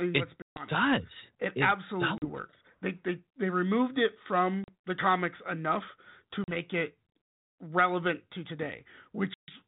me let's be honest, does it, it absolutely does. works? They they they removed it from the comics enough to make it relevant to today, which